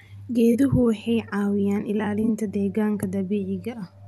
Geeduhu waxay caawiyaan ilaalinta deegaanka dabiiciga ah.